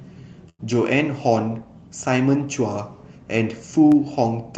Joan Hon Simon Chua and Foo Hong